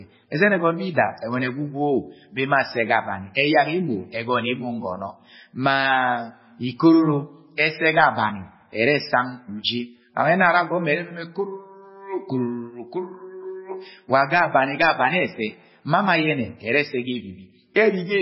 Ẹzẹn ẹgọt ẹbọni egwugwu yẹ emo ara assẹ ga abani, ẹyak emo ẹgọni emo ngọnọ. Ma ikororo ẹsẹ ga abani ẹrẹ ẹsang uji, wa nwẹ ẹna ara agọbọ mọ ẹrẹ ẹvẹmẹ kọrọrọ, kọrọrọ, kọrọrọ, wa ga abani, ga abani ẹsẹ ma mo ama ayẹnẹ ẹrẹ ẹsẹ ga evivi. Ebi ga